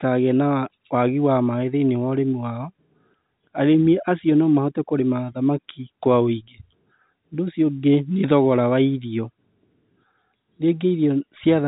matikagĩe na wagi wa maĩ thĩiniĩ wa ũrĩmi wao, arĩmi acio no mahote kũrĩma thamaki kwa wĩingĩ. Ũndũ ũcio ũngĩ nĩ thogora wa irio. Rĩngĩ irio cia